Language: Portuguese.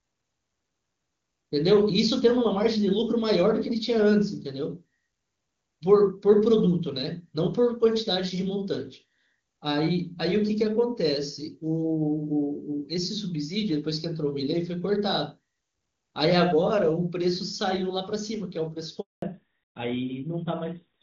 entendeu? E isso tendo uma margem de lucro maior do que ele tinha antes, entendeu? Por, por produto, né? Não por quantidade de montante. Aí, aí o que que acontece? O, o, o- esse subsídio, depois que entrou o Milei, foi cortado. Aí agora o preço saiu lá para cima, que é o preço correto. Aí não tá mais